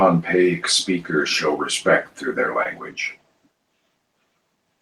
Pohnpeic speakers show respect through their language.